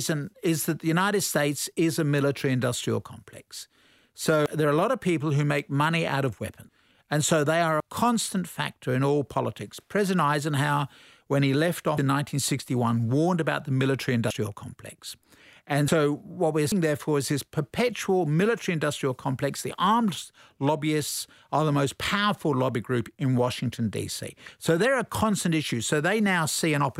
reason is that the United States is a military-industrial complex. So there are a lot of people who make money out of weapons, and so they are constant factor in all politics. President Eisenhower when he left office in 1961, warned about the military industrial complex. And so, what we're seeing, therefore, is this perpetual military industrial complex. The armed lobbyists are the most powerful lobby group in Washington, D.C. So, they're a constant issue. So, they now see an